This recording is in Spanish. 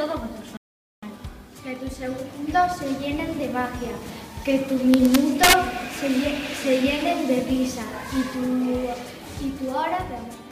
todos vuestros sueños. Que tus segundos se llenen de magia, que tus minutos se llenen de risa y tu hora de amor.